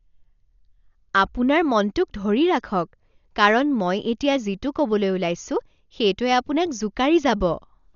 আপোনাৰ মনটোক ধৰি ৰাখক, কাৰণ মই এতিয়া যিটো ক'বলৈ ওলাইছো সেইটোৱে আপোনাক জোকাৰি যাব।